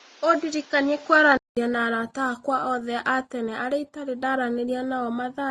ũndirikanie kwaranĩria na arata akwa othe a tene arĩa itarĩ ndaranĩria nao mathaa